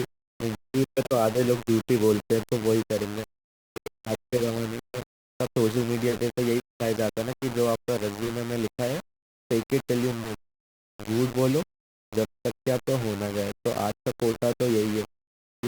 interview पे तो आधे लोग झूठी बोलते हैं तो वही करेंगे तो इस बात के जमाने में सब सोशल मीडिया पे तो यही दिखाया जाता है ना कि जो आपका रिज्यूमे में लिखा है fake it till you make झूठ बोलो जब तक कि आपका हो ना जाए तो आज का कोटा तो यही है कि